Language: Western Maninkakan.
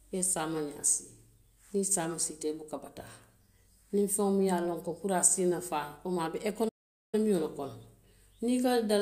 i se samaa ñaatoosii. Niŋ samaa siita ibuka bata. Niŋ feŋo muŋ ye a loŋ ko fo a se i nafaa, a be ekonomio le kono. Niŋ i